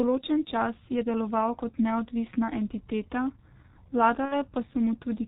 Določen čas je deloval kot neodvisna entiteta, vladale pa so mu tudi